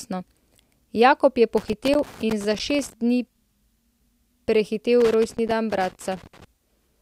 'Jakob je pohitel in za šest dni prehitel rojstni dan bratca.